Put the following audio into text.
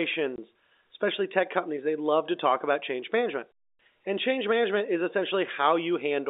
corporations, especially tech companies. They love to talk about change management. And change management is essentially how you handle